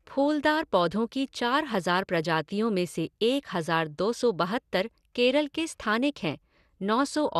फूलदार पौधों की चार हज़ार प्रजातियों में से एक हज़ार दो सौ बहत्तर केरल के स्थानिक हैं, नौ सौ